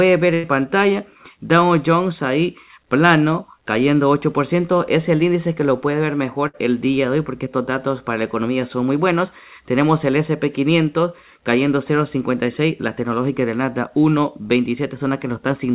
puede ver en pantalla, Dow Jones ahí plano, cayendo 8%. Es el índice que lo puede ver mejor el día de hoy porque estos datos para la economía son muy buenos. Tenemos el SP500 cayendo 0,56, las tecnológicas del Nasdaq 1,27 son las que nos están